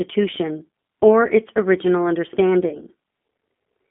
Constitution or its original understanding.